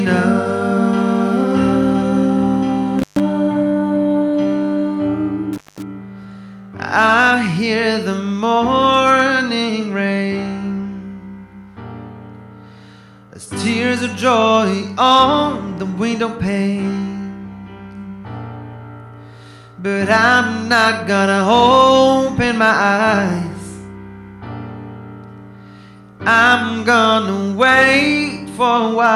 of. I hear the morning rain as tears of joy on the window pane. But I'm not gonna open my eyes. I'm gonna wait for a